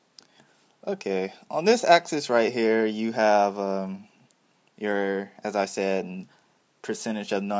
Okay, on this axis right here, you have um, your, as I said, percentage of